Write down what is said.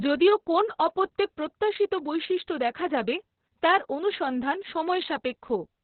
যদিও কোন্ অপত্যে প্রত্যাশিত বৈশিষ্ট্য দেখা যাবে তার অনুসন্ধান সময়সাপেক্ষ।